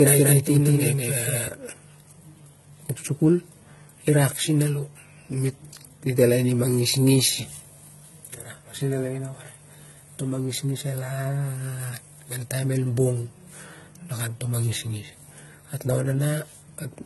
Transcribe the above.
kiri tintin onep a sukul irak seu alo mit mit lainim mangisgis el an mingai taim el bong lakou to mangisgis